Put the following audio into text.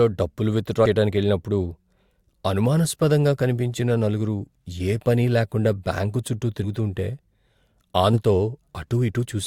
డబ్బులు విత్డ్రా చేయడానికెళ్లినప్పుడు, అనుమానాస్పదంగా కనిపించిన నలుగురు ఏ పనీ లేకుండా బ్యాంకు చుట్టూ తిరుగుతుంటే ఆందోళనతో అటూ ఇటూ చూశాను.